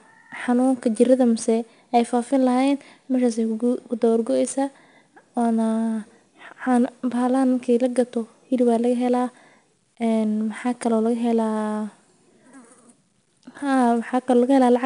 hilib aya laga hela maxaa kalo laga hela lacag sa waye faidada ee leyihin waa faidha macalinta ilmaha si fican ayey